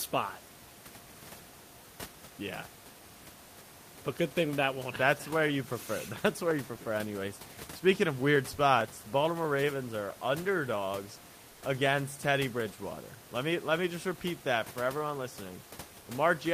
spot. Yeah, but good thing that won't. That's where you prefer. That's where you prefer, anyways. Speaking of weird spots, the Baltimore Ravens are underdogs against Teddy Bridgewater. Let me let me just repeat that for everyone listening. Lamar